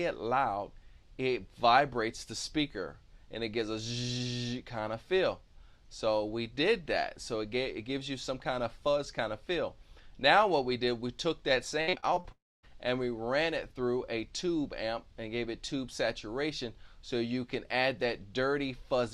it loud, it vibrates the speaker and it gives a zzz kind of feel. So we did that. So it, it gives you some kind of fuzz kind of feel. Now what we did, we took that same output and we ran it through a tube amp and gave it tube saturation so you can add that dirty fuzzy